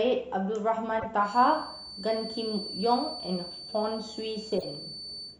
Syed Abdulrahman Taha Gan Kim Yong and Hon Sui Sen